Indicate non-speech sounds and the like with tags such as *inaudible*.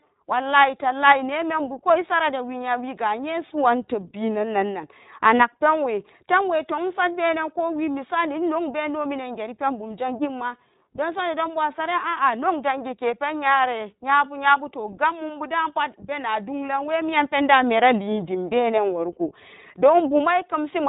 ko isa ra we nya sosuwan anak penwe ko irac be inon bederi pendem donso nedom geke *unintelligible* wemian penda maralin de benan warikoh don buman